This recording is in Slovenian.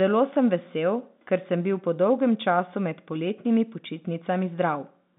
Zelo sem vesel, ker sem bil po dolgem času med poletnimi počitnicami zdrav.